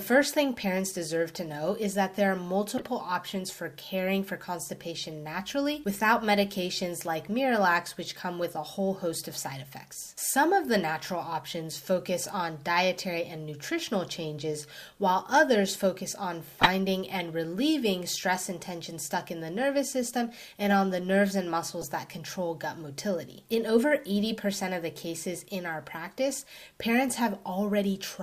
first thing parents deserve to know is that there are multiple options for caring for constipation naturally without medications like Miralax, which come with a whole host of side effects. Some of the natural options focus on dietary and nutritional changes, while others focus on finding and relieving stress and tension stuck in the nervous system and on the nerves and muscles that control gut motility already. In over 80% of the cases in our practice, parents have already